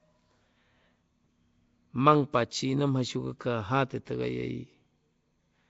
maŋpachi hʉy nʉmjayshucʉ ca jate tʉgay hʉy